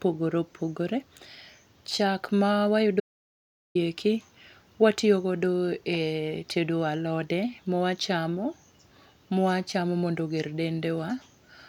mopogore opogore. Chak ma wayudo gi eki watiyo godo e tedo alode mwachamo, mwachamo mondo oger dende wa.